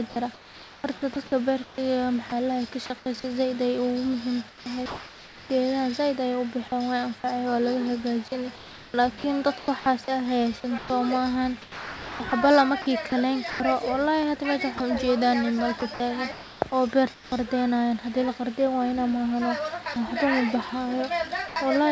jari, horta dadka birta waxaa ladahay ka shaqstoh saaid ayay ogi muhiim tahay gadaha saaid ayay ubaxan way anfacasah wa laga xagajini, lkn dadka waxas hasanin waxbo lama gikalaynikaro walhi hada mashan waxan ujadah niman tatagan oo barta qardaynayan hadii la qardanayo mahan gudah bahyo walhi